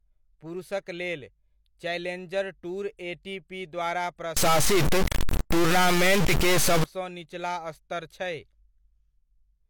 पुरुषक लेल, challenger tour ATP द्वारा प्रशासित टूर्नामेंट के सबसँ निचला स्तर छै।